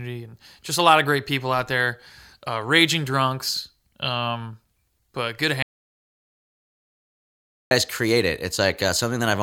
and just a lot of great people out there. Uh, Raging Drunks, um, but good guys create it. It's like uh, something that I've